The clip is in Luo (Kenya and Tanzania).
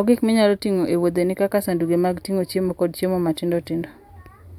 gi gik minyalo tigo e wuodheni kaka sanduge mag ting'o chiemo kod chiemo matindo tindo.